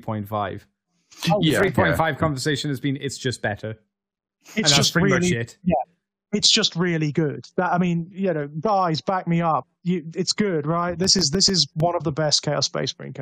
point five. Oh, yeah, three point five yeah. conversation has been it's just better. It's and just really, it. Yeah, it's just really good. That I mean, you know, guys, back me up. You, it's good, right? This is this is one of the best Chaos Space Marine